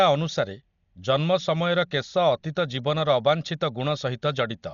ଅନୁସାରେ, ଜନ୍ମ ସମୟର କେଶ ଅତୀତ ଜୀବନର ଅବାଞ୍ଛିତ ଗୁଣ ସହିତ ଜଡିତ ।